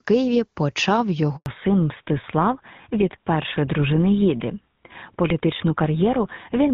Києві почав його син Мстислав від першої дружини Їди. Політичну кар'єру він